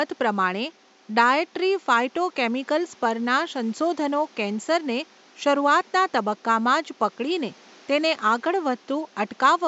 મત પ્રમાણે, dietary phytochemicals પરનાં સંશોધનો કેન્સરને શરૂઆતના તબક્કામાં જ પકડીને તેને આગળ વધતું